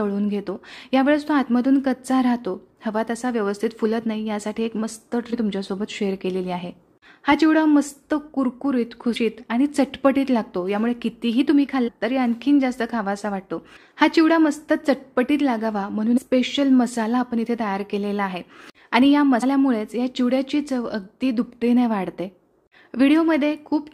तळून घेतो यावेळेस तो आतमधून कच्चा राहतो हवा तसा व्यवस्थित फुलत नाही यासाठी एक मस्त तुमच्यासोबत शेअर केलेली आहे हा चिवडा मस्त कुरकुरीत खुसखुशीत आणि चटपटीत लागतो यामुळे कितीही तुम्ही खाल्लात तरी आणखीन जास्त खावासा वाटतो हा चिवडा मस्त चटपटीत लागावा म्हणून स्पेशल मसाला आपण इथे तयार केलेला आहे आणि या मसाल्यामुळेच या चिवड्याची चव अगदी दुपटीने वाढते व्हिडिओमध्ये खूप